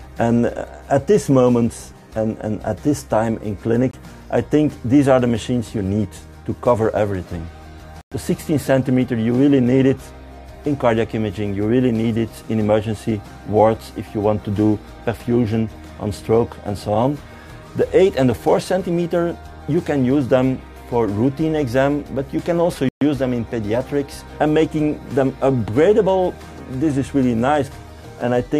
And uh, at this moment, and, and at this time in clinic, I think these are the machines you need to cover everything. The 16 centimeter, you really need it in cardiac imaging, you really need it in emergency wards if you want to do perfusion on stroke and so on. The 8 and the 4 centimeter, you can use them for routine exam, but you can also use them in pediatrics and making them upgradable. This is really nice. And I think